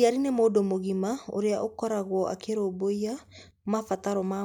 nĩ mũndũ mũgima ũrĩa ũkoragwo akĩrũmbũiya mabataro ma